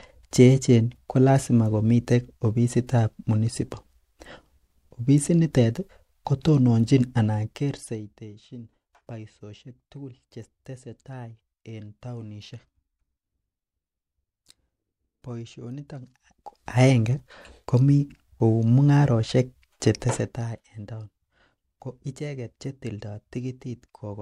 cheyechen kolasima komiten oficit ab municipal oficit nitet kotononjin anan keserteshin Baishonik tugul chetesetai en emet anan taonishiek baishoniton agenge kominkou mungaroshek chetesetai en taon koicheken chetildoi tigitit